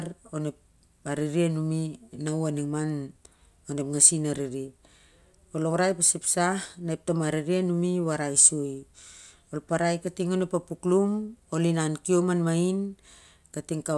onep arere anumi na u aning ma onep ngasin arere, ol longrai pas ep sa na ep famarere anumi warai soi, ol parai kating onep palpuklum, ol inan kiom anmain kating